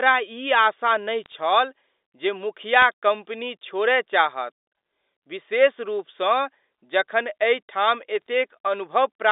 ई आशा नहि छल जे मुखिया कम्पनी छोड़य चाहत, विशेष रूपसँ जखन एहि ठाम एतेक अनुभव